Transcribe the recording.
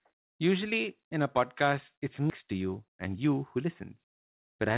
Usually in a podcast, it's me speaks to you and you who listens. But I've